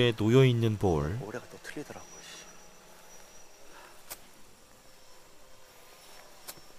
놓여 있는 볼. 올해가 또 틀리더라고. 씨.